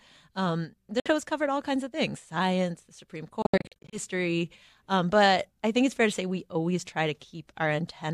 um, the has covered all kinds of things: science, the Supreme Court, history. Um, but I think it's fair to say we always try to keep our antenna